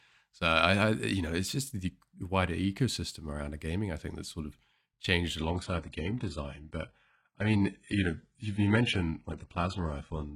So I, I, you know, it's just the wider ecosystem around gaming. I think that's sort of changed alongside the game design. But I mean, you know, you, you mentioned like the plasma rifle, and